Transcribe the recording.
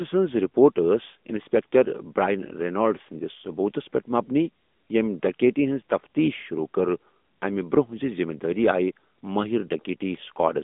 سٕنٛز رپورٹ ٲس inspector Brian رینالڈٕ سٕنٛدِس ثوبوٗتَس پٮ۪ٹھ مبنی، ییٚمۍ ڈکیتی ہٕنٛز تفتیش شروٗع کٔر اَمہِ برٛونٛہہ زِ ذمہٕ دٲری آیہِ مٲہر ڈکیتی سکواڈَس